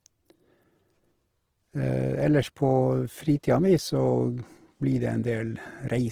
Ellers på fritida mi så blir det en del